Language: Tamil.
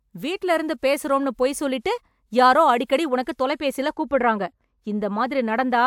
வீட்ல இருந்து பேசுறோம்னு பொய் சொல்லிட்டு யாரோ அடிக்கடி உனக்கு தொலைபேசில கூப்பிட்றாங்க, இந்த மாதிரி நடந்தா